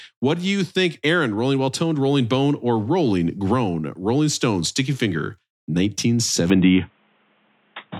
what do you think, Aaron? Rolling well toned, rolling bone, or rolling groan? Rolling Stone, Sticky Finger, 1971.